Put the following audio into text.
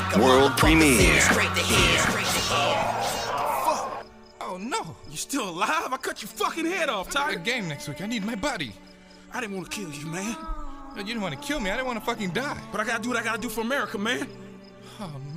World Premiere. Straight to hell. Oh, no, you still alive? I cut your fucking head off, Tiger. Game next week. I need my buddy. I didn't want to kill you, man. No, you didn't want to kill me. I didn't want to fucking die. But I gotta do what I gotta do for America, man. Oh,